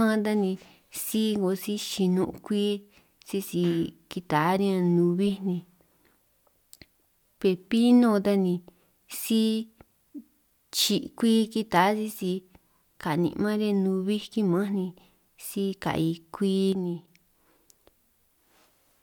kan ni si 'ngo si chinun' kwi sisi kita riñan nubij ni, pepino ta ni sij chi' kwi kita sisi ka'nin' man riñan nubij kita ni si ka'i kwi ni.